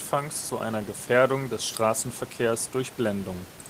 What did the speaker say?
anfangs zu einer Gefährdung des Straßenverkehrs durch Blendung.